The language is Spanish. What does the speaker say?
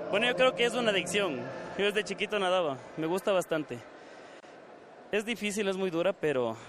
Bueno, yo creo que es una adicción. Yo desde chiquito nadaba, me gusta bastante. Es difícil, es muy dura, pero